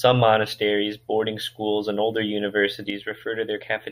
Some monasteries, boarding schools, and older universities refer to their cafeteria